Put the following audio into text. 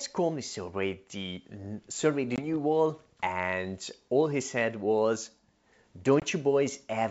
calmly surveyed surveyed the new wall, and all he said was, Don't you boys ever